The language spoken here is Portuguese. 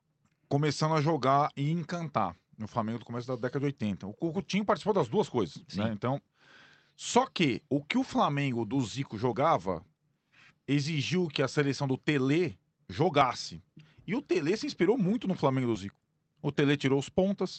começando a jogar e encantar. No Flamengo do começo da década de 80. O Coutinho participou das duas coisas, Sim. né? Então. Só que o que o Flamengo do Zico jogava exigiu que a seleção do Tele jogasse. E o Tele se inspirou muito no Flamengo do Zico. O Tele tirou os pontas,